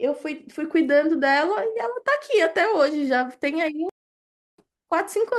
eu fui, fui cuidando dela e ela tá aqui até hoje, já tem aí 4 5